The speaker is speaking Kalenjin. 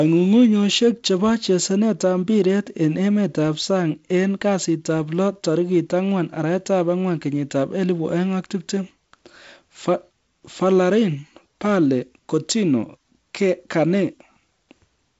Kong'unguyosiek chebo chesanetab mpiret en emetab sang en kasitab lo 04/04/2020: Varane, Bale, Coutinho, Kane